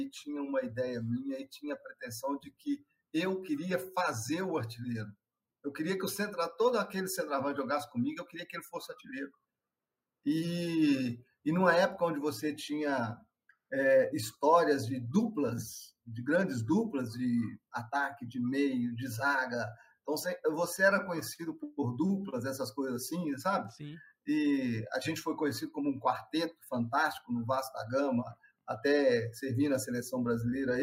e tinha uma ideia minha e tinha a pretensão de que eu queria fazer o artilheiro. Eu queria que o central, todo aquele centroavante jogasse comigo, eu queria que ele fosse artilheiro. E, e numa época onde você tinha é, histórias de duplas, de grandes duplas de ataque, de meio, de zaga, então você era conhecido por duplas, essas coisas assim, sabe? Sim. E a gente foi conhecido como um quarteto fantástico no Vasco da Gama, até servir na seleção brasileira,